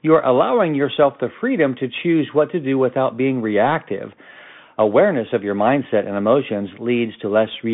You're allowing yourself the freedom to choose what to do without being reactive. Awareness of your mindset and emotions leads to less